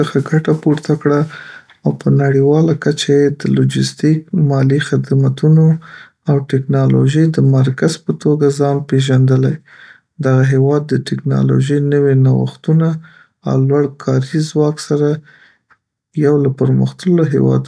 څخه ګټه پورته کړه او په نړیواله کچه یې د لوژیستیک، مالي خدمتونو، او ټیکنالوژۍ د مرکز په توګه ځان پیژندلی. دغه هېواد د ټیکنالوژۍ نوې نوښتونه او لوړ کاري ځواک سره یو له پرمختللو هېوادونو